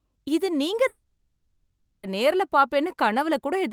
இது நீங்கதானா! நேரில் பார்ப்பேன் என்று கனவுல கூட